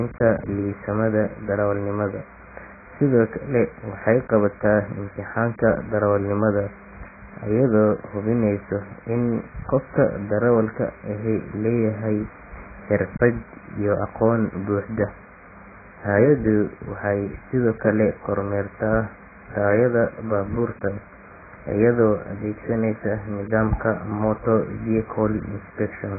bixinta liisamada darawalnimada. Sidoo kale waxay qabataa imtixaanka darawalnimada, iyadoo hubinaysa in qofka darawalka ahi leeyahay xirfad iyo aqoon buuxda. Hay’addu waxay sidoo kale kormeertaa tayada baabuurta iyadoo adeegsanaysa nidaamka Motor Vehicle Inspection,